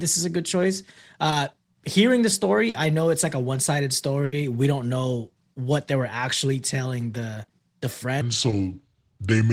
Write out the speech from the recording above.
this is a good choice. Uh hearing the story, I know it's like a one-sided story. We don't know what they were actually telling the the friend. So they may